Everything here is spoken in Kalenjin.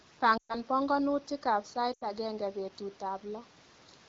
Pangan panganutikap sait agenge betutap loo.